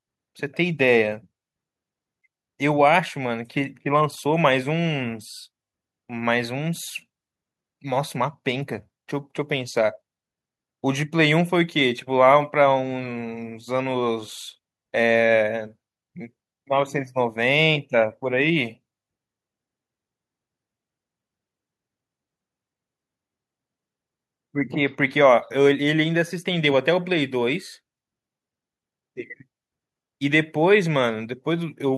pra você ter ideia, eu acho, mano, que, que lançou mais uns, mais uns, nossa, uma penca, deixa eu, deixa eu pensar, o de Play um foi o quê? Tipo, lá pra uns anos, é, mil novecentos e noventa por aí, porque, porque, ó, eu- ele ainda se estendeu até o Play 2 e depois, mano, depois eu